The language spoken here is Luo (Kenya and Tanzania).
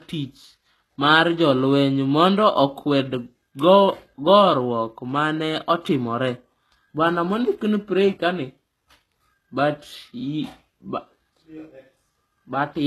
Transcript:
tich mar jolweny mondo okwed goruok ma ne otimore.